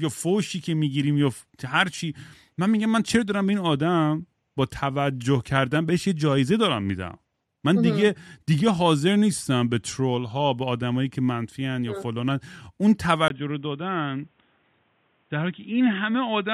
یا فوشی که میگیریم یا هرچی من میگم من چرا دارم به این آدم با توجه کردن بهش یه جایزه دارم میدم من دیگه دیگه حاضر نیستم به ترول ها به آدمایی که منفی یا فلانن اون توجه رو دادن در حالی که این همه آدم